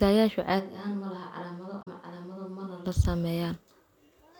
Sidayaashu caadi ahaan ma laha calaamado ama calaamado mana la saameeyaan.